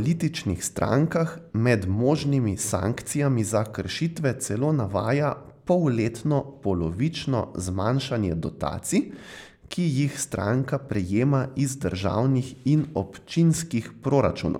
političnih strankah med možnimi sankcijami za kršitve celo navaja polletno polovično zmanjšanje dotacij, ki jih stranka prejema iz državnih in občinskih proračunov.